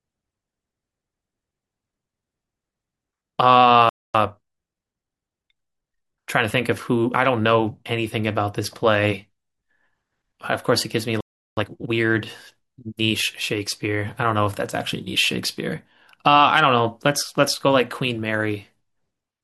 Uh, trying to think of who I don't know anything about this play. Of course, it gives me like weird niche Shakespeare. I don't know if that's actually niche Shakespeare. Uh, I don't know. Let's let's go like Queen Mary.